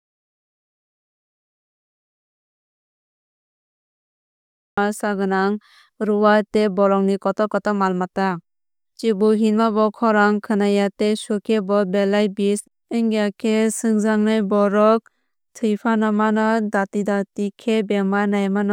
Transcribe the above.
sagwnang ruwa tei bolongni kotor kotor mal mata. Chibuk himma bo khorang khwnaya tei sukhe bo belai bish ongya khe sukhjaknai borok thwuifano mano doti doti khe bemar naima